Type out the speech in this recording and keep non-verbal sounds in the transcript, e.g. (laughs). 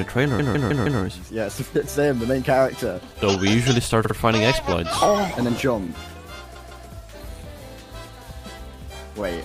the trailers. Yes, yeah, it's (laughs) him, the main character. So we usually start finding exploits. and then jump. Wait,